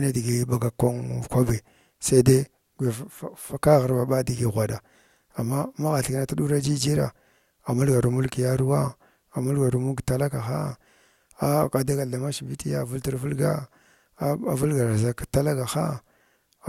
nidigi ɓagak kan kwabi sai fe guya fif fuka ghr maɓa digi ghuaɗa amma magha thekna tədula jijira a mulgaru mulg kəgarawa amʊlgaru mulg kətalagaha á kwa dagal da mashbitiya viltirvilga a vilga zak kəltalagaha